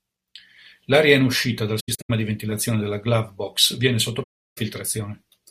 L'aria in uscita dal sistema di ventilazione della glove box viene sottoposta filtrazione